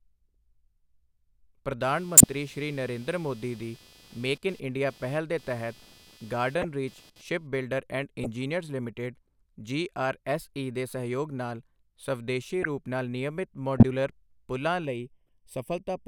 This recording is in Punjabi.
ਪ੍ਰਧਾਨ ਮੰਤਰੀ ਸ਼੍ਰੀ ਨਰੇਂਦਰ ਮੋਦੀ ਦੀ ਮੇਕ ਇਨ ਇੰਡੀਆ ਪਹਿਲ ਦੇ ਤਹਿਤ garden reach shipbuilder and engineers limited GRSE ਦੇ ਸਹਿਯੋਗ ਨਾਲ ਸਵਦੇਸ਼ੀ ਰੂਪ ਨਾਲ ਨਿਯਮਿਤ ਮੌਡੂਲਰ ਪੁਲ਼ਾਂ ਲਈ ਸਫਲਤਾਪੂਰਵਕ